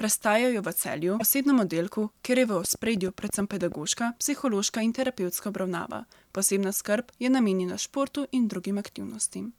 prestajajo v Celju, posebnem oddelku, kjer je v ospredju predvsem pedagoška, psihološka in terapevtska obravnava, posebna skrb je namenjena športu in drugim aktivnostim.